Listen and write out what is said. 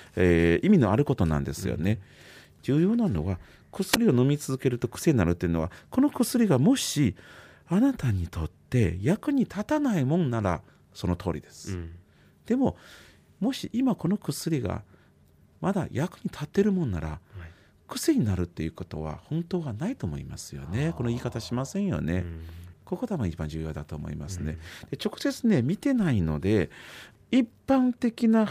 えー、意味のあることなんですよね。うん、重要なのは薬を飲み続けると癖になるっていうのはこの薬がもしあなたにとって役に立たないもんならその通りです、うん、でももし今この薬がまだ役に立ってるもんなら、はい、癖になるっていうことは本当はないと思いますよねこの言い方しませんよね、うん、ここが一番重要だと思いますね、うん、で直接ね見てないので一般的な